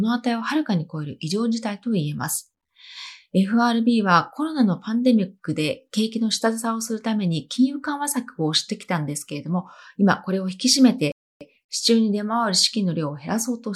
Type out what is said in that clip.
の値をはるかに超える異常事態と言えます。FRB はコロナのパンデミックで景気の下支えをするために金融緩和策をしてきたんですけれども、今これを引き締めて市中に出回る資金の量を減らそうと